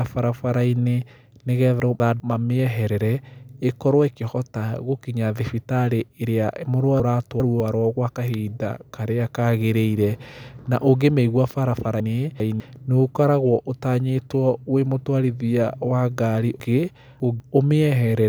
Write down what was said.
barabara-inĩ nĩgetha andũ mamĩeherere ĩkorwo ĩkĩhota gũkinya thibitarĩ ĩrĩa mũrwaru aratwaro gwa kahinda karĩa kagĩrĩire, na ũngĩmĩigwa barabara-inĩ, nĩ ũkoragwo ũtanyĩtwo wĩ mũtwarithia wa ngari ũngĩ, ũmĩeherere,